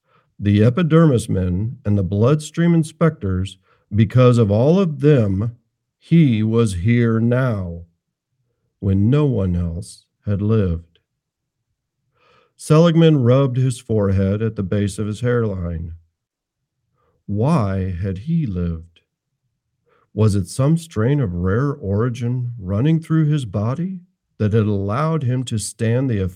the epidermis men and the bloodstream inspectors, because of all of them, he was here now, when no one else had lived. Seligman rubbed his forehead at the base of his hairline. Why had he lived? Was it some strain of rare origin running through his body that had allowed him to stand the